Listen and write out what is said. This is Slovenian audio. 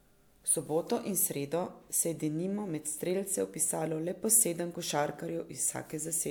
V soboto in sredo se je denimo med strelce vpisalo le po sedem košarkarjev iz vsake